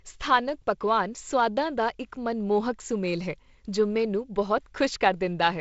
ਸਥਾਨਕ ਪਕਵਾਨ ਸੁਆਦਾਂ ਦਾ ਇੱਕ ਮਨਮੋਹਕ ਸੁਮੇਲ ਹੈ ਜੋ ਮੈਨੂੰ ਬਹੁਤ ਖ਼ੁਸ਼ ਕਰ ਦਿੰਦਾ ਹੈ।